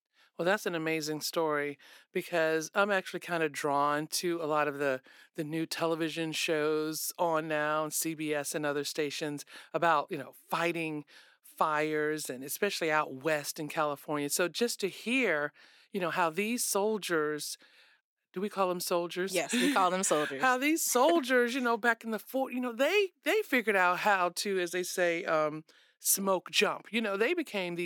Well, that's an amazing story because I'm actually kind of drawn to a lot of the the new television shows on now, and CBS and other stations about you know fighting fires and especially out west in California. So just to hear, you know, how these soldiers do we call them soldiers? Yes, we call them soldiers. how these soldiers, you know, back in the fort, you know, they they figured out how to, as they say, um, smoke jump. You know, they became